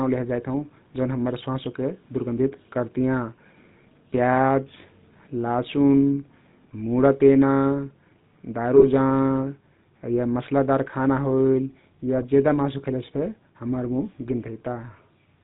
नाउँ लेहे जाइत हउँ हम्मर स्वास ओहके दुर्गन्धित करतियाँ । प्याज, लासुन, मुडा तेना, दारु जाँड या मसलादार खाना होइल या जेदा मासु खैलेसे फे हम्मर मुह गिन्धैता ।